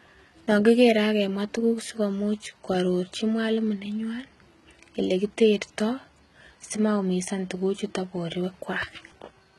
nongikere ak kemwa tukuk sikomuch kwarorchi mwalimu nenywan ele kitertoi, simaumisan tukuchutok borwekwak,